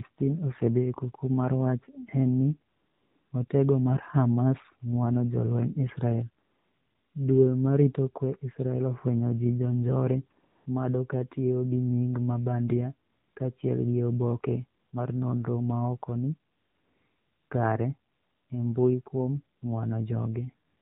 palestin osebeKuku mar wach en ni, "Otego mar Hamas ng'wano jolwenj Israel. Duol ma rito kwe Israel ofwenyo ji Jonjore mado katiyo gi nying ma bandia kaachiel gi oboke mar nonro maokni kare e mbui kuom ng'wano joge,